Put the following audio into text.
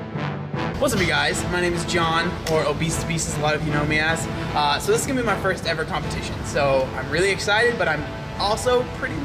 What's up, you guys? My name is John, or Obese to Beast, as a lot of you know me as. Uh, so this is gonna be my first ever competition. So I'm really excited, but I'm also pretty